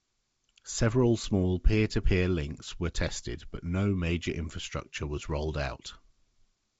Several small peer-to-peer links were tested, but no major infrastructure was rolled out.